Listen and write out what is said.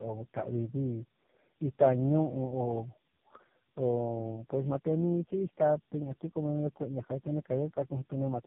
o tāꞌvi díi ita ñúꞌu o o puis mate mii tsi íta té ñaꞌatíku minté kuéꞌen ña kaitɨ né kēde kakuꞌun tɨ ne mate